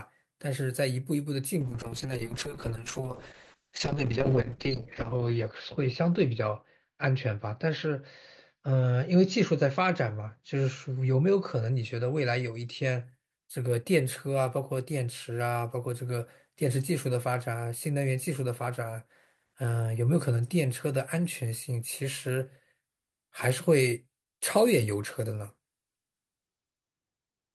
但是在一步一步的进步中，现在油车可能说相对比较稳定，然后也会相对比较安全吧。但是，嗯、因为技术在发展嘛，就是说有没有可能你觉得未来有一天，这个电车啊，包括电池啊，包括这个电池技术的发展啊，新能源技术的发展啊嗯、有没有可能电车的安全性其实还是会超越油车的呢？